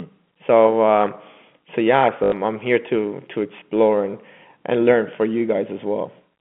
So, um, so yeah, so I'm, I'm here to to explore and, and learn for you guys as well.